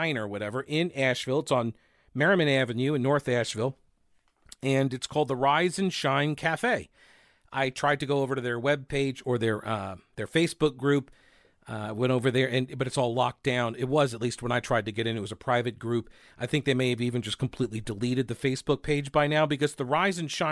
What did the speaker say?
diner, whatever, in Asheville. It's on Merriman Avenue in North Asheville, and it's called the Rise and Shine Cafe. I tried to go over to their webpage or their uh, their Facebook group. Uh, went over there, and but it's all locked down. It was at least when I tried to get in. It was a private group. I think they may have even just completely deleted the Facebook page by now because the Rise and Shine